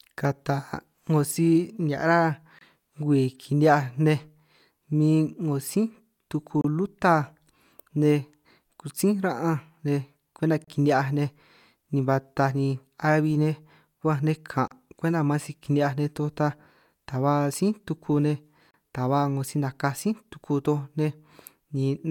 Kataj 'ngo si nihia' ra ngwii kini'hiaj nej niin' 'ngo sí tuku lutaj nej 'ngo nej sí ra'anj nej, kwenta kini'biaj nej ni ba taaj ni abi nej ba'anj nej kan' kwenta man si kini'hiaj nej tooj, ta ba sí tuku nej taj ba 'ngo si nakaj sí tuku toj nej ni